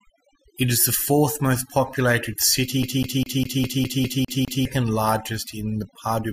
It is the fourth most populated city second largest in the Pardubice